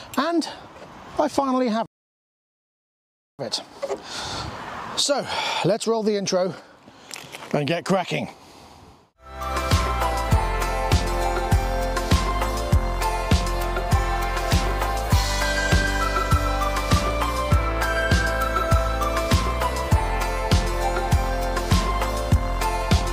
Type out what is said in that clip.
And I finally have it. So let's roll the intro and get cracking.